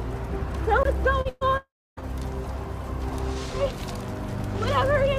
Tell what's going on. Whatever it is,